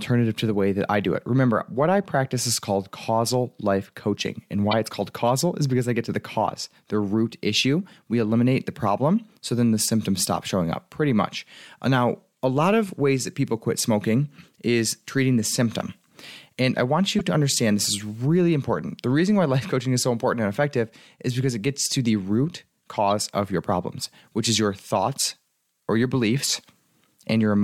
alternative to the way that I do it. Remember, what I practice is called causal life coaching. And why it's called causal is because I get to the cause, the root issue. We eliminate the problem, so then the symptoms stop showing up pretty much. Uh, now, a lot of ways that people quit smoking is treating the symptom. And I want you to understand this is really important. The reason why life coaching is so important and effective is because it gets to the root cause of your problems, which is your thoughts or your beliefs and your